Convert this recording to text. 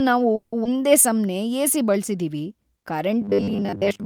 ನಾವು ಒಂದೇ ಸಮ್ನೇ ಏ.ಸಿ. ಬಳ್ಸಿದೀವಿ, ಕರೆಂಟ್ ಬಿಲ್‌ ಇನ್ನದೆಷ್ಟ್‌ ಬರತ್ತೋ